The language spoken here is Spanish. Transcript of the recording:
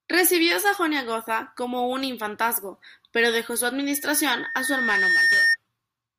Recibió Sajonia-Gotha como un infantazgo, pero dejó su administración a su hermano mayor.